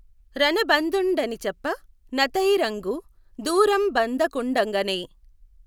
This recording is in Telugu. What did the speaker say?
రణబంధుండనిచెప్ప నతైఱఁగు దూరంబందకుండంగనే